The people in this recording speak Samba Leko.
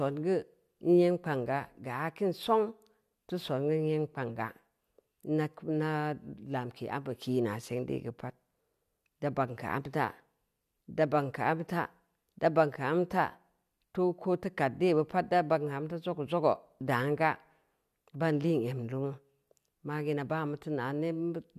songeu n nyeg kpang ga, geu akin song tu soone n nyeng kpang ga nna lamke ambu kiina seng dee geu pad, da bagn keu awta, da bagn keu abu ta, ta bagu keu awta, ko teu kad dee bu pad teu bagn keu awteu zogeu zoga, dan ga, ban liin em lumu, magu ina vangna mutu na nebinu bid